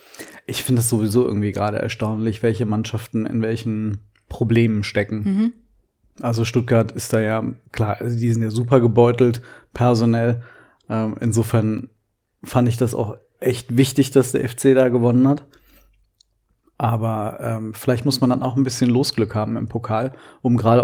Ich finde es sowieso irgendwie gerade erstaunlich, welche Mannschaften in welchen Problemen stecken. Mhm. Also Stuttgart ist da ja, klar, also die sind ja super gebeutelt, personell. Ähm, insofern fand ich das auch echt wichtig, dass der FC da gewonnen hat. Aber ähm, vielleicht muss man dann auch ein bisschen Losglück haben im Pokal, um gerade